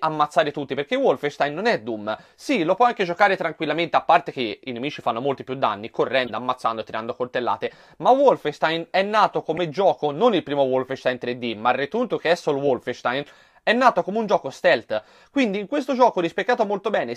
ammazzare tutti, perché Wolfenstein non è Doom. Sì, lo puoi anche giocare tranquillamente, a parte che i nemici fanno molti più danni, correndo, ammazzando, tirando coltellate, ma Wolfenstein è nato come gioco, non il primo Wolfenstein 3D, ma il che è Castle Wolfenstein è nato come un gioco stealth. Quindi in questo gioco rispecchiato molto bene,